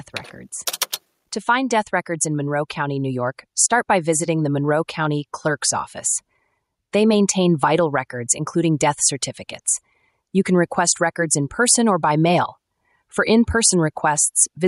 records? To find death records in Monroe County, New York, start by visiting the Monroe County Clerk's Office. They maintain vital records, including death certificates. You can request records in person or by mail. For in person requests,